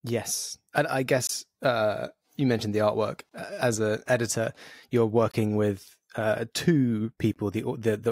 Yes, and I guess uh, you mentioned the artwork. Uh, as an editor, you're working with uh, two people: the, the the